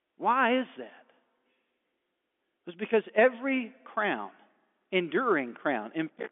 Why is that? It was because every crown, enduring crown,